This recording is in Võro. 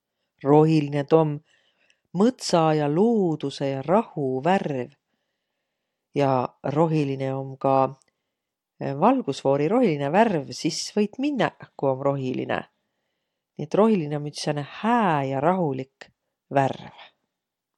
Rohilinõ tuu om mõtsa ja luudusõ ja rahu värv. Ja rohilinõ om ka valgusfoori rohilinõ värv. Sis võit minnäq, ku om rohilinõ. Nii et rohilinõ om üts sääne hää ja rahulik värv.